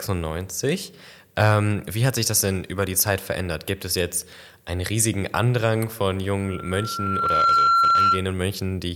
96. Ähm, wie hat sich das denn über die Zeit verändert? Gibt es jetzt einen riesigen Andrang von jungen Mönchen oder also von angehenden Mönchen, die